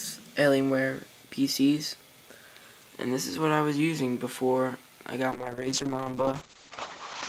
Alienware PCs. And this is what I was using before I got my Razer Mamba